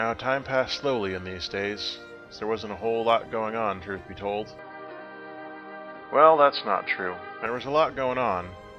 Now, time passed slowly in these days, as there wasn't a whole lot going on, truth be told. Well, that's not true. There was a lot going on,